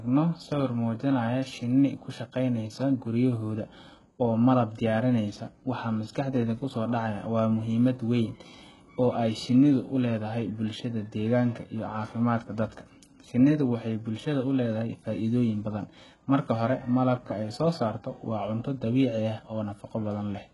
aragno sawir muujinaya shinni ku shaqeyneysa guryahooda oo malab diyaarinaya, waxa maskaxdeena ku soo dhacaya muhiimad weyn oo ay shinnidu u leedahay bulshada, deegaanka, iyo caafimaadka dadka. Shinnidu waxay bulshada u leedahay faa’iidooyin badan. Marka hore, malabka ay soo saarto waa cunto dabiici ah oo nafaqo badan leh.